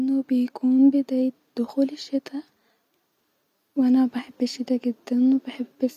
تبقي مخصصه تلات ادوار -الجنينه احط فيها كلبي-الدور الي تحت للاستقبال ويبقب فيه